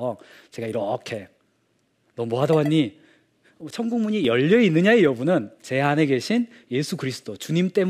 제가 이렇게 너 뭐 하다 왔니? 천국문이 열려 있느냐의 여부는 제 안에 계신 예수 그리스도 주님